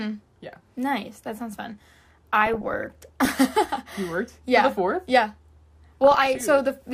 Yeah. Nice. That sounds fun. I worked. you worked? Yeah. For the fourth? Yeah. Well, I Shoot. so the the